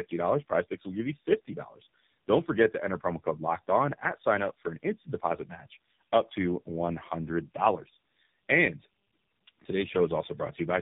$50, Prize Picks will give you $50. Don't forget to enter promo code locked on at sign up for an instant deposit match up to $100. And Today's show is also brought to you by